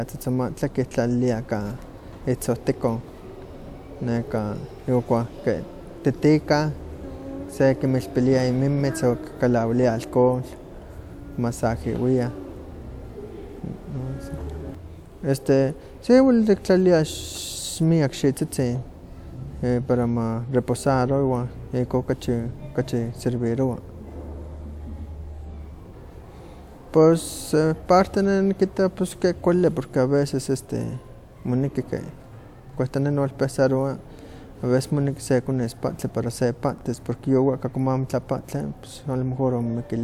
tzotzomaktla kihtlalilia kah itohtekon, neka kuahki titikah, sekinmilpilia inmimezt okilawiliah alcohol, masajewiah. Este si welis sektlalia miak xiwtzitzi, e- para ma reposaro iwa ikon kachi kachi servorowa. pos por parte ne nikita ke kuali porque a veces este moneki ke kuehta ne miwalpensarowa aveces moneki sekonis pahtli para se pahtis porque yuwehka como amitla pahtli alomejor omomikiliayah,